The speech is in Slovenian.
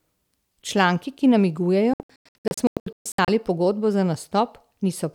Članki, ki namigujejo, da smo podpisali pogodbo za nastop, niso